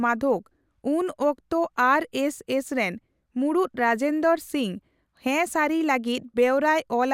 ᱢᱟᱫᱷᱳᱠ ᱩᱱ ᱚᱠᱛᱚ R S S ᱨᱮᱱ ᱢᱩᱲᱩᱛ ᱨᱟᱡᱮᱱᱫᱚᱨᱚ ᱥᱤᱝ ᱦᱮᱸ ᱥᱟᱹᱨᱤᱭ ᱞᱟᱹᱜᱤᱫ ᱵᱮᱣᱨᱟᱭ ᱚᱞ